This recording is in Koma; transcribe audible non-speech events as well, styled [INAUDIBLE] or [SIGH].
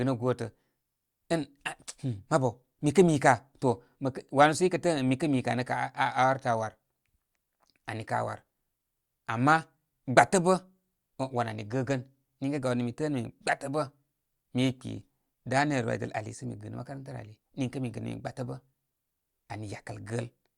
nə gotə an [NOISE] mabu awomi kə' mi ka. To maka wanu wə i tə'ə' ən mikə mi ani kə aa artə aa war, ani kə awar. Ama, gbatə bə' wani ani gəgən ninkə gawni mi tə'ə' nə' min gbatə bə' mi kpi daniel rwidəl ali sə mi gɨnə makaranta rə ali niŋkə min gɨnə min gbə bə. Ani, yakəl gəl.